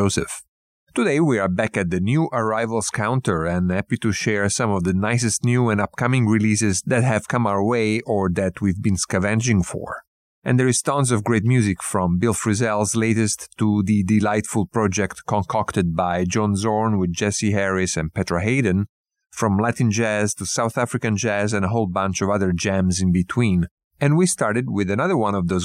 Joseph. Today we are back at the new arrivals counter and happy to share some of the nicest new and upcoming releases that have come our way or that we've been scavenging for. And there is tons of great music from Bill Frisell's latest to the delightful project concocted by John Zorn with Jesse Harris and Petra Haden from Latin jazz to South African jazz and a whole bunch of other gems in between. And we started with another one of those